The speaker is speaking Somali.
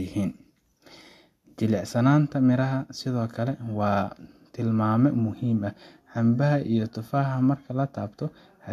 yihiin. Jilicsanaanta miraha sidoo kale waa tilmaame muhiim ah. Cambaha iyo tufaaxa marka la taabto,